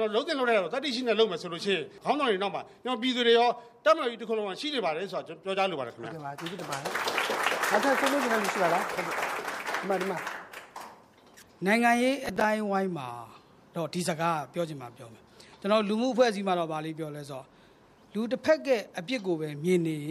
တော်လုံးတင်လုပ်ရတော့တတိရှိနဲ့လုပ်မယ်ဆိုလို့ရှိရင်ခေါင်းဆောင်တွေနောက်မှာကျွန်တော်ပြည်သူတွေရောတက်မတော်ကြီးတစ်ခုလုံးကရှိနေပါတယ်ဆိုတော့ပြောကြားလိုပါတယ်ခင်ဗျဟုတ်ကဲ့ပါကျေးဇူးတင်ပါတယ်နောက်ထပ်ဆွေးနွေးကြရလို့ရှိပါလားဒီမှာဒီမှာနိုင်ငံရေးအတိုင်းဝိုင်းမှာတော့ဒီစကားပြောချင်မှပြောမယ်ကျွန်တော်လူမှုအဖွဲ့အစည်းမှာတော့ဗာလေးပြောလဲဆိုတော့လူတစ်ဖက်ကအပြစ်ကိုပဲမြင်နေ